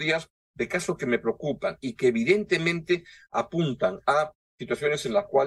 días de casos que me preocupan y que evidentemente apuntan a situaciones en las cuales